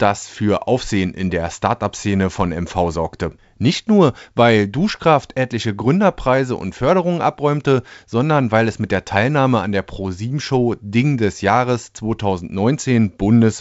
das für Aufsehen in der Startup-Szene von MV sorgte. Nicht nur, weil Duschkraft etliche Gründerpreise und Förderungen abräumte, sondern weil es mit der Teilnahme an der prosieben show Ding des Jahres 2019 bundesweit